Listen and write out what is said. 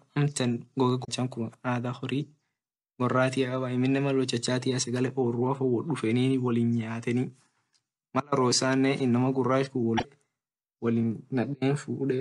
amtan goga guracha adha hori goratia kaba amine mal wot chachatia sagale orua dufenini amine wolin nyateni mal arosane inama gurach kun wol nade fude